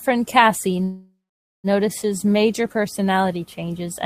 Cassy notices major personality changes and